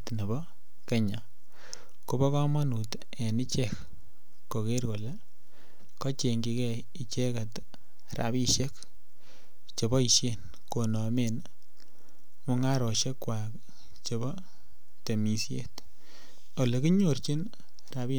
emetab Kenya kobo kamanut en ichek koger kole kole kochengchijigei icheget rabisiek Che boisien konomen mungarosiek kwak chebo temisiet Ole konyorchin rabisiek